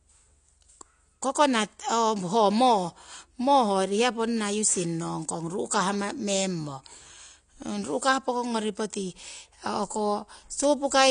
ho moo, moo hoyori hiya ponna using ngongko ru'kahmemmo. Ru'kah pokongori poti o'ko supukai